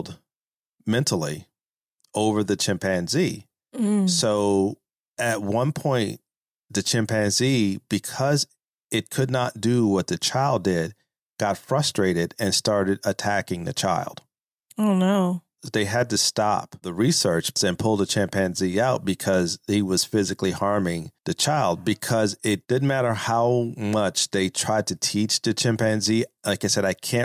mentally over the chimpanzee. Mm. So at one point, the chimpanzee, because it could not do what the child did, got frustrated and started attacking the child. Oh, no they had to stop the research and pull the chimpanzee out because he was physically harming the child because it didn't matter how much they tried to teach the chimpanzee like i said i can't